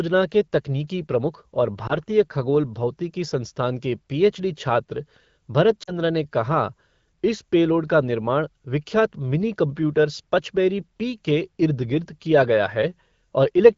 के तकनीकी प्रमुख और भारतीय खगोल भौतिकी संस्थान के पीएचडी छात्र, भरत चंद्र ने कहा, इस पेलोड का निर्माण विख्यात मिनी कंप्यूटर स्पचबेरी पी के इर्द गिर्द किया गया है और